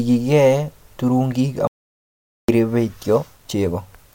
kikiee turungik kirebetio chego